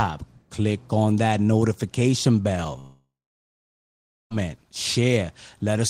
Click on that notification bell, comment, share. Let us